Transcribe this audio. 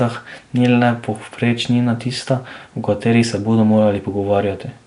ni le povprečnina tista, o kateri se bodo morali pogovarjati.